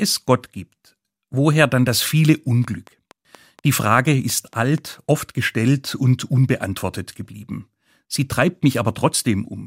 es Gott gibt, woher dann das viele Unglück? Die Frage ist alt, oft gestellt und unbeantwortet geblieben. Sie treibt mich aber trotzdem um.